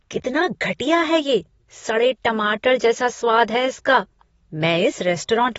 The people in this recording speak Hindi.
कितना घटिया है ये! सड़े टमाटर जैसा स्वाद है इसका! मैं इस रेस्टोरेंट